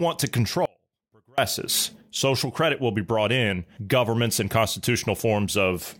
want to control progresses, social credit will be brought in, governments and constitutional forms of